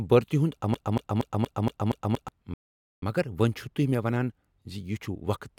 برتی ہنٛد عمل مگر وۄنۍ چھو تہۍ مےٚ ونان ز یہ چھ وقت